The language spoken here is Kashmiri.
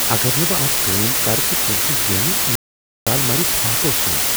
اگر نہٕ بہٕ از کٲم کرٕ تہٕ پۄنٛسہٕ زینہٕ، عیال مرِ فاقو سۭتۍ۔